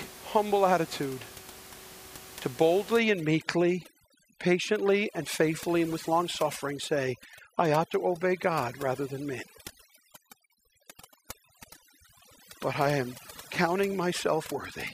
humble attitude to boldly and meekly, patiently and faithfully, and with long suffering say, I ought to obey God rather than men? But I am counting myself worthy